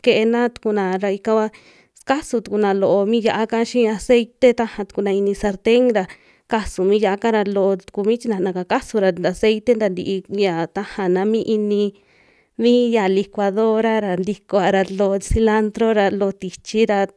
ke'ena tukuna ra ika kua sukasu tukuna loo mi yia'aka xii aceite taja tukuna ini sarten ra ksasuu mi yia'aka ra loo tuku mi tinanaka kasu ra ta ceite nta tii ya tajana mi ini miya licuadora ra ntikova ra loo cilandro ra, loo tichi ra